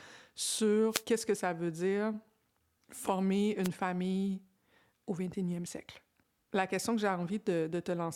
sur qu'est-ce que ça veut dire former une famille au 21e siècle. La question que j'ai envie de, te lancer